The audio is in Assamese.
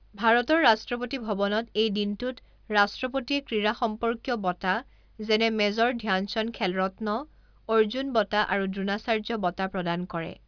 ভাৰতৰ ৰাষ্ট্ৰপতি ভৱনত এই দিনটোত ৰাষ্ট্ৰপতিয়ে ক্ৰীড়া সম্পৰ্কীয় বঁটা যেনে মেজৰ ধ্যানচান্দ খেলৰত্ন, অৰ্জুন বঁটা আৰু দ্ৰোনাচাৰ্য বঁটা প্ৰদান কৰে।